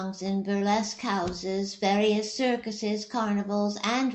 in burlesque houses, various circuses, carnivals, and